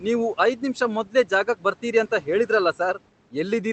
ನೀವು ಐದ್ ನಿಮ್ಷ ಮೊದ್ಲೇ ಜಾಗಕ್ ಬರ್ತೀರಿ ಅಂತ ಹೇಳಿದ್ರಲ ಸರ್! ಎಲ್ಲಿದೀರ